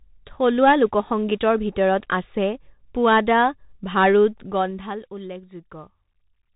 থলুৱা লোকসংগীতৰ ভিতৰত আছে পোৱাদা, ভাৰুদ, গ'ন্ধাল উল্লেখযোগ্য।